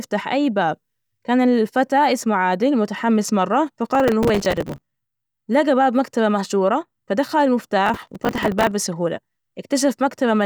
يفتح أي باب. كان الفتاة إسمه عادل، متحمس مرة فقر، إنه هو يجربه لقى باب مكتبة محشورة فدخل المفتاح وفتح الباب بسهولة. إكتشف مكتبه